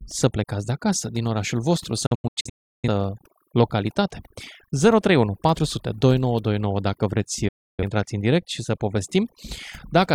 să plecați de acasă, din orașul vostru, să munceți dintr-o altă localitate. 031 400 2929 dacă vreți intrați în direct și să povestim dacă